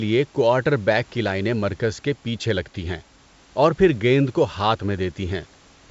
لیے quarterback کی لائنیں مرکز کے پیچھے لگتی ہیں اور پھر گیند کو ہاتھ میں دیتی ہیں،